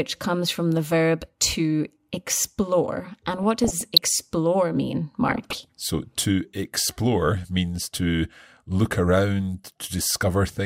comes from the verb to explore. And what does explore mean, Mark? So, to explore means to look around, to discover